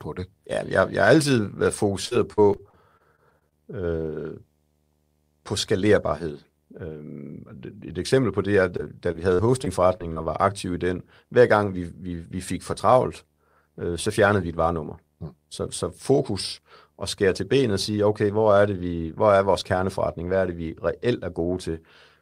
på det. Ja, jeg, jeg har altid været fokuseret på, øh, på skalerbarhed. Øh, et eksempel på det er, da vi havde hostingforretningen og var aktive i den, hver gang vi, vi, vi fik for travlt, øh, så fjernede vi et varenummer. Så, så fokus og skære til benet og sige, okay, hvor er, det, vi, hvor er vores kerneforretning? Hvad er det, vi reelt er gode til?